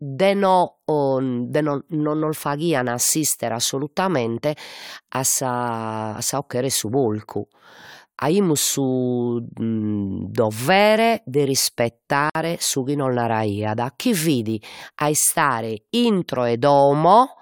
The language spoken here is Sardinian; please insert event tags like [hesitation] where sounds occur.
de no [hesitation] de no no nos faghian assistere assolutamente a [hesitation] a sa 'occhera 'e su porcu, aimus su [hesitation] dovere de rispettare su chi nos naraiat, chi fit a istare intro 'e domo,